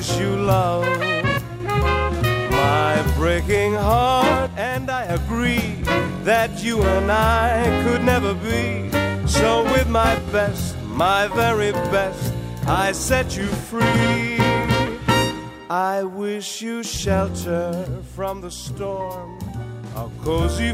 you love my breaking heart, and I agree that you and I could never be. So, with my best, my very best, I set you free. I wish you shelter from the storm, a cozy